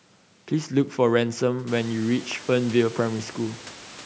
please look for Ransom when you reach Fernvale Primary School